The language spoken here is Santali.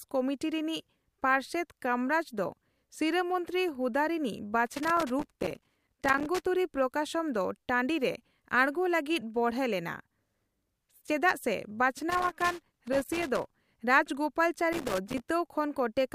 ᱠᱚᱢᱤᱴᱤ ᱨᱤᱱᱤᱡ ᱯᱟᱨᱥᱮᱫ ᱠᱟᱢᱨᱟᱡ ᱫᱚ ᱥᱤᱨᱟᱹᱢᱚᱱᱛᱨᱤ ᱦᱩᱫᱟ ᱨᱤᱱᱤᱡ ᱵᱟᱪᱷᱱᱟᱣ ᱨᱩᱯ ᱛᱮ ᱴᱟᱝᱜᱩᱛᱩᱨᱤ ᱯᱨᱚᱠᱟᱥᱚᱢ ᱫᱚ ᱴᱟᱺᱰᱤ ᱨᱮ ᱟᱲᱜᱳ ᱞᱟᱹᱜᱤᱫ ᱵᱚᱲᱦᱮ ᱞᱮᱱᱟ, ᱪᱮᱫᱟᱜ ᱥᱮ ᱵᱟᱪᱱᱟᱣ ᱟᱠᱟᱱ ᱨᱟᱹᱥᱤᱭᱟᱹ ᱫᱚ ᱨᱟᱡᱜᱳᱯᱟᱞᱟᱪᱟᱨᱤ ᱫᱚ ᱡᱤᱛᱟᱹᱣ ᱠᱷᱚᱱ ᱠᱚ ᱴᱮᱠᱟᱣ